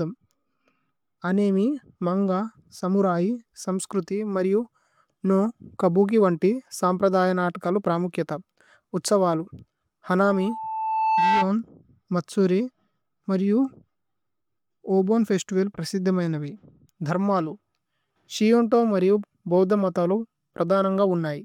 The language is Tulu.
അനേമി, മന്ഘ, സമുരൈ, സമ്സ്ക്രുതി। മരിയു നോ കബുകിവന്തി സമ്പ്രദയനാതകലു। പ്രമുകിതമ് ഉത്സവലു, ഹനമി, ഗിഓന്, മത്സുരി। മരിയു ഓബോന് ഫേസ്തിവല് പ്രസിദ്ദമയനവേ ധര്മലു। ശിഓന്തോ മരിയു ഭോദ മതലു പ്രദനന്ഗ ഉന്നൈ।